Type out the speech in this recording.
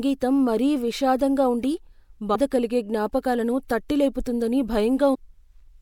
సంగీతం మరీ విషాదంగా ఉండి, బాధాకలిగే జ్ఞాపకాలను తట్టి లేపుతుందని భయంగా